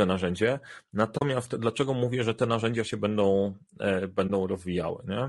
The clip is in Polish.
narzędzie. Natomiast dlaczego mówię, że te narzędzia się będą, e, będą rozwijały? Nie?